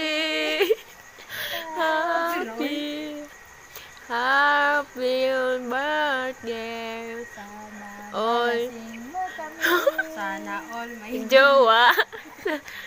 Happy. Happy birthday. All. Sana all may jowa.